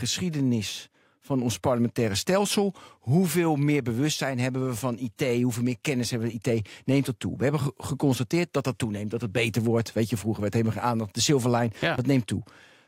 geschiedenis van ons parlementaire stelsel. Hoeveel meer bewustzijn hebben we van IT? Hoeveel meer kennis hebben we IT? Neemt dat toe. We hebben geconstateerd dat dat toeneemt, dat het beter wordt. Weet je, vroeger werd helemaal geen aandacht. De zilverlijn, dat neemt toe.